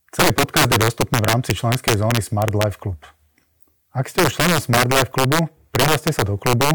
Celý podcast je dostupný v rámci členskej zóny Smart Life Club. Ak ste už členom Smart Life Clubu, prihláste sa do klubu